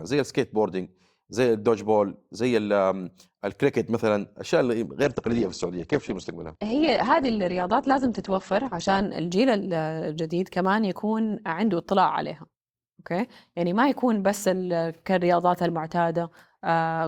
زي السكيت بوردينج زي الدوج بول زي الكريكت مثلا الاشياء غير تقليديه في السعوديه كيف تشوفي مستقبلها هي هذه الرياضات لازم تتوفر عشان الجيل الجديد كمان يكون عنده اطلاع عليها اوكي يعني ما يكون بس كالرياضات المعتاده آه،